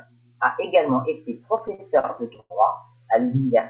a également été professeur de droit à l'université